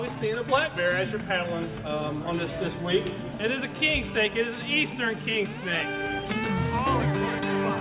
seeing a black bear as you're paddling um, on this this week. It is a king snake. It is an eastern king snake.